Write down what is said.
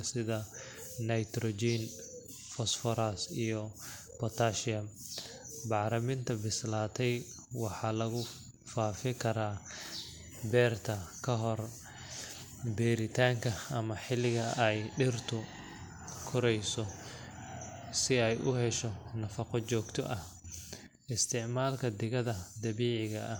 sida nitrogen, phosphorus iyo potassium. Bacraminta bislaatay waxaa lagu faafi karaa beerta kahor beerritaanka ama xilliga ay dhirtu korayso si ay u hesho nafaqo joogto ah. Isticmaalka digada dabiiciga ah